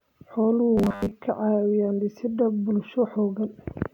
Xooluhu waxay ka caawiyaan dhisidda bulsho xooggan.